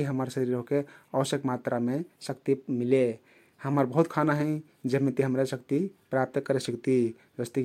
हम्मर शरिर ओहके अवश्यक मात्रामे शक्ति मिले । हम्मर बहुत खाना हँइ जेहमेति हमरे शक्ति प्राप्त करे सक्ती जस्तेकी